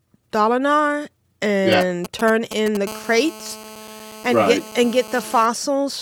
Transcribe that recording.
yeah. turn in the crates and right. get and get the fossils